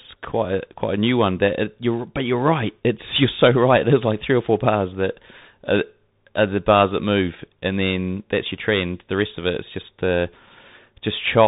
quite a, quite a new one. That it, uh, you're, but you're right. It's you're so right. It is like three or four bars that are, uh, are the bars that move, and then that's your trend. The rest of it, it's just uh, just chop